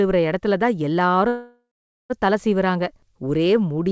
கழுவுற எடத்துல தான் எல்லாரும் தலை சீவுறாங்க, ஒரே முடியா